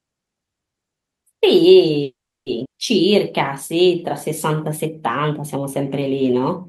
Sì, circa, sì, tra 60 e 70, siamo sempre lì, no?